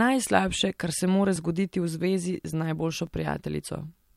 najslabše, kar se more zgoditi v zvezi z najboljšo prijateljico.